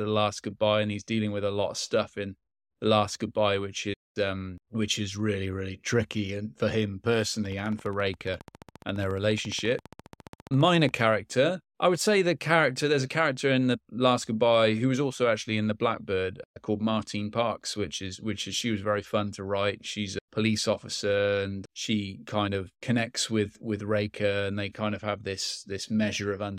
the Last Goodbye, and he's dealing with a lot of stuff in the Last Goodbye, which is um, which is really really tricky and for him personally and for Raker and their relationship. Minor character, I would say the character. There's a character in the Last Goodbye who was also actually in the Blackbird called Martine Parks, which is which is she was very fun to write. She's police officer and she kind of connects with with Raker and they kind of have this this measure of